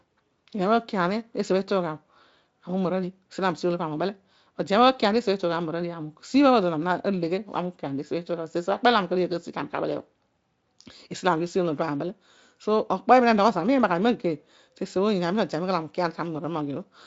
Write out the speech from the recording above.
bhõ. odi aghol kua kiani tesi ituugha bhõ amiumaradio. esi olo ami usi õolõ pami ubele. ode ami aghõl kiani tesi ituugha bhõ ami aghol kiani tesi ituugha bhõ esi olo ami usi õolõ pami ubele okpo iibha ne nogho zami miibaghami mageiy. Esi bho oniin node ami ighol ami ukiaini kaami umaradio nomara bhõ.